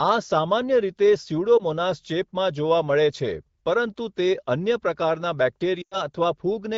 આ સામાન્ય રીતે સ્યુડોમોનાસ ચેપમાં જોવા મળે છે, પરંતુ તે અન્ય પ્રકારના બેક્ટેરિયા અથવા ફૂગને